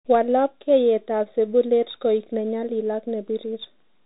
Wal labkeyetab sebulet kue ne nyalil ak ne birer